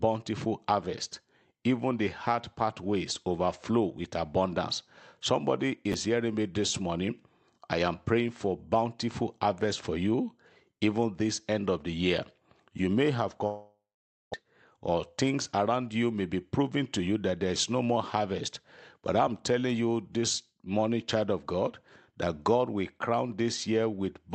bountiful harvest; even the hard pathways overflow with abundance." Somebody is hearing me this morning. I am praying for bountiful harvest for you, even this end of the year. You may have or things around you may be proving to you that there is no more harvest. But I'm telling you this morning, child of God, that God will crown this year with